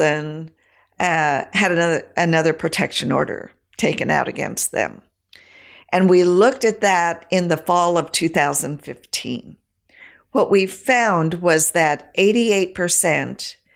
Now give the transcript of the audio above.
person uh, had another, another protection order taken out against them? And we looked at that in the fall of 2015. What we found was that 88%